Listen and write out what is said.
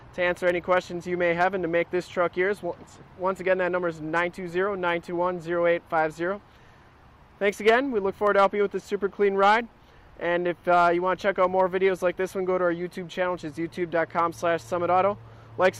to answer any questions you may have and to make this truck yours. Once, once again, that number is 920-921-0850. Thanks again. We look forward to helping you with this super clean ride. And if uh, you want to check out more videos like this one, go to our YouTube channel, which is youtube.com slash summitauto. Like,